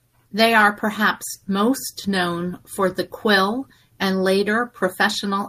They are perhaps most known for "The Quill" and the later "Professional